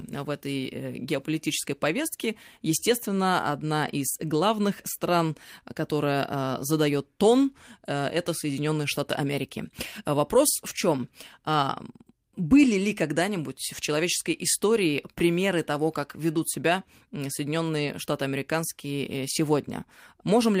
в этой э, геополитической повестке? Естественно, одна из главных стран, которая э, задает тон, это Соединенные Штаты Америки. Вопрос в чем? А, были ли когда-нибудь в человеческой истории примеры того, как ведут себя Соединенные Штаты Американские сегодня? Можем ли